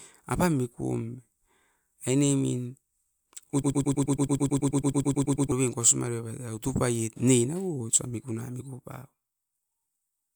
apan mikuom, ainemin utu miku paom.